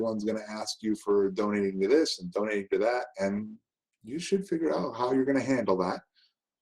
going to ask you for donating to this and donating to that, and you should figure out how you're going to handle that.